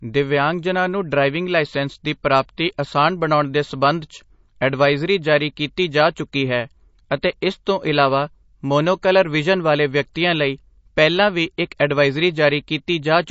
ਦਿੱਵਯਾਂਗਜਨਾਂ ਨੂੰ driving licence ਦੀ ਪ੍ਰਾਪਤੀ ਅਸਾਨ ਬਣਾਉਣ ਦੇ ਸਬੰਧ ਚ ਅਡਵਾਈਜ਼ਰੀ ਜਾਰੀ ਕੀਤੀ ਜਾ ਚੁੱਕੀ ਹੈ ਅਤੇ ਇਸ ਤੋਂ ਇਲਾਵਾ ਮੋਨੋਕਲਰ ਵਿਜ਼ਨ ਵਾਲੇ ਵਿਅਕਤੀਆਂ ਲਈ ਪਹਿਲਾਂ ਵੀ ਇੱਕ ਅਡਵਾਈਜ਼ਰੀ ਜਾਰੀ ਕੀਤੀ ਜਾ